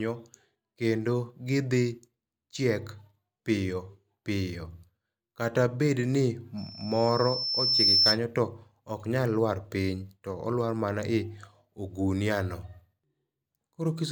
kendo gidhi chiek piyo piyo. Kata bed ni moro ochiek kanyo to ok nyal lwar piny. To olwar maa e ogunia no. Koro